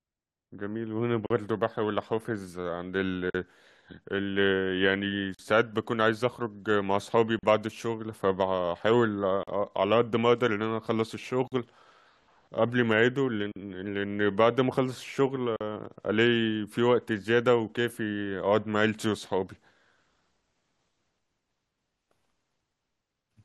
جميل وهنا برضه بحاول احافظ عند اللي يعني ساعات بكون عايز اخرج مع اصحابي بعد الشغل فبحاول ا- على قد ما اقدر ان انا اخلص الشغل قبل ما يعيدوا لان لأن بعد ما اخلص الشغل آه، الاقي في وقت زيادة وكافي اقعد مع عيلتي واصحابي